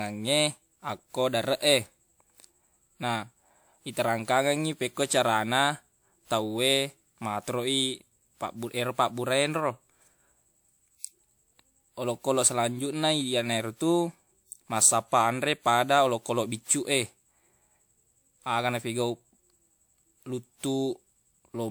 taneng-tanengengnge akko dareq e na iterangkangengngi pekko carana tawwe matoroq i pabbu- ero pabburana enro olokoloq selanjuq na yanarotu massappa anre pada olokoloq biccuq e aga nafigau luttu lo